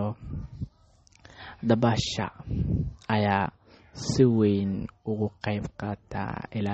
dabaasha ayaa si weyn uga qayb qaata